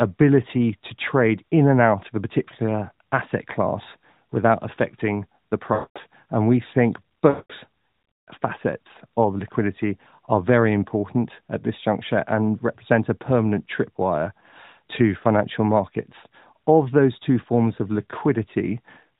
ability to trade in and out of a particular asset class without affecting the price. And we think both facets of liquidity are very important at this juncture and represent a permanent tripwire to financial markets. Of those two forms of liquidity,